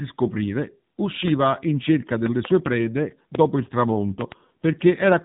scoprire, usciva in cerca delle sue prede dopo il tramonto, perché era